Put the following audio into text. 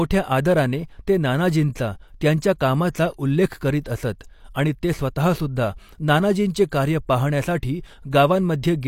मोठ्या आदराने ते नानाजींचा, त्यांच्या कामाचा उल्लेख करीत असत आणि ते स्वतःसुद्धा नानाजींचे कार्य पाहण्यासाठी गावांमध्ये